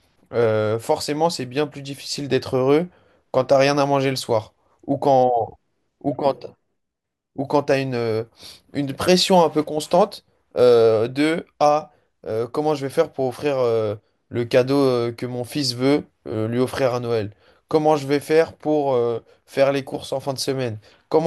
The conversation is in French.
euh, forcément, c'est bien plus difficile d'être heureux quand t'as rien à manger le soir. Ou quand, ou quand ou quand tu as une, euh, une pression un peu constante euh, de ah, euh, comment je vais faire pour offrir euh, le cadeau euh, que mon fils veut euh, lui offrir à Noël? Comment je vais faire pour euh, faire les courses en fin de semaine? Comment